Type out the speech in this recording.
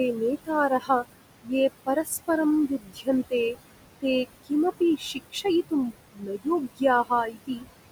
नेतारः, ये परस्परं युध्यन्ते, ते किमपि शिक्षयितुं न योग्याः इति